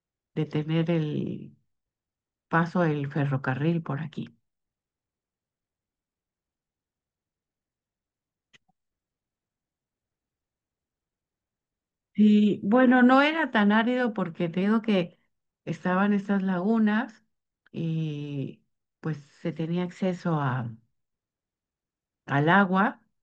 de tener el paso del ferrocarril por aquí. Sí, bueno, no era tan árido porque te digo que estaban estas lagunas y pues se tenía acceso a, al agua.